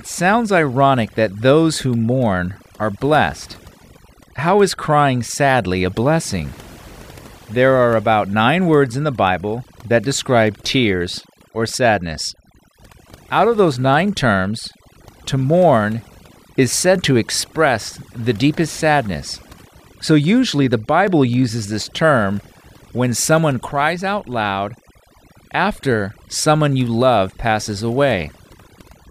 sounds ironic that those who mourn are blessed. How is crying sadly a blessing? There are about nine words in the Bible that describe tears or sadness. Out of those nine terms, to mourn is said to express the deepest sadness. So usually the Bible uses this term when someone cries out loud after someone you love passes away.